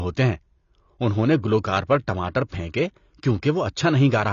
ہوتے ہیں۔ انہوں نے گلوکار پر ٹماٹر پھینکے کیونکہ وہ اچھا نہیں گا رہا